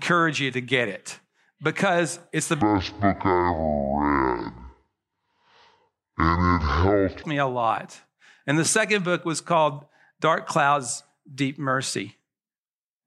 encourage you to get it because it's the best book I ever read and it helped me a lot. And the second book was called Dark Clouds, Deep Mercy.